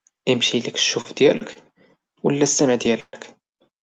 يمشي ليك الشوف ديالك ولا السمع ديالك